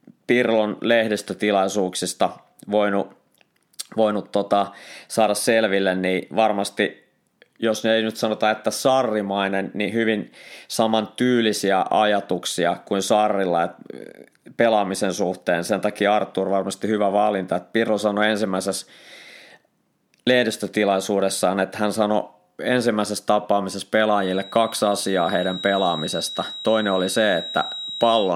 Pirlon lehdistötilaisuuksista voinut, voinut tota, saada selville, niin varmasti jos ne ei nyt sanota, että sarrimainen, niin hyvin samantyylisiä ajatuksia kuin sarrilla että eh, pelaamisen suhteen. Sen takia Artur varmasti hyvä valinta. Että Pirro sanoi ensimmäisessä lehdistötilaisuudessaan, että hän sanoi ensimmäisessä tapaamisessa pelaajille kaksi asiaa heidän pelaamisesta. Toinen oli se, että pallon